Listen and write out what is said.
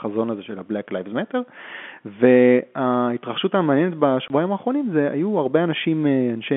החזון הזה של ה-Black Lives Matter. וההתרחשות המעניינת בשבועיים האחרונים זה, היו הרבה אנשים, אנשי